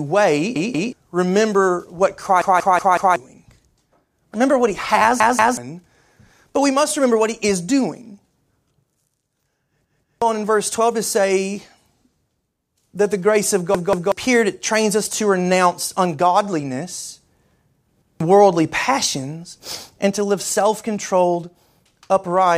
wait, remember what Christ is doing. Remember what he has done, but we must remember what he is doing. He goes on in verse 12 to say that the grace of God that's appeared it trains us to renounce ungodliness and worldly passions and to live self-controlled, upright